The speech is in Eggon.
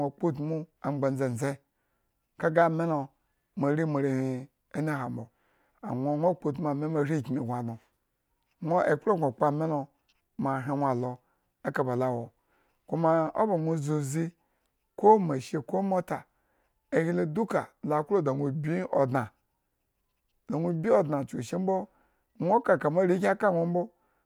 no kpo utmu angban ndzendze kaga ami lo ma ri moarewhi anyhowmbo no kpo utmu lo ma shri ikmu bmo adno ekpla bmo okpo ami lo ma hre no walo ekabalo awo koma awoo ba no kama zii uzi ko amachine ko omotu ahila duka la aklo da no bi odna chukuishi mbo nwo ka kama arekyen aka nambo